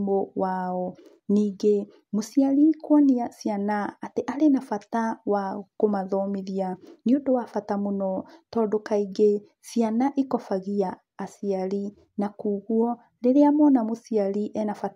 wao. Ningĩ mũciari kũonia ciana atĩ arĩ na bata wa kũmathomĩthia, nĩ ũndũ wa bata mũno tondũ kaingĩ ciana ikobagia aciari na kogwo rĩrĩa mona mũciari ena bata